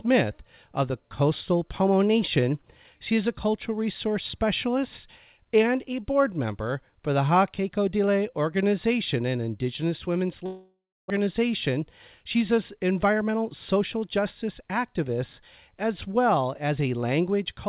Smith of the Coastal Pomo Nation. She is a cultural resource specialist and a board member for the Xa Kako Dile organization, an indigenous women's organization. She's an environmental social justice activist as well as a language